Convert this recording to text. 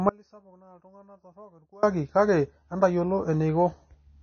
eyamali ilkuaki, kake etayiolo eneiko.